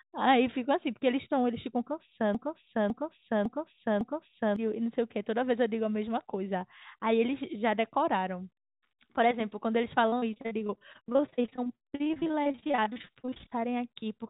Aí fico assim, porque eles estão, eles ficam cansando. e não sei o quê. Toda vez eu digo a mesma coisa. Aí eles já decoraram. Por exemplo, quando eles falam isso, eu digo, vocês são privilegiados por estarem aqui, porque